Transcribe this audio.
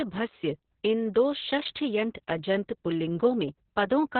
भस्य इन दो षष्ठ्यन्त अजन्त पुल्लिंगों में पदों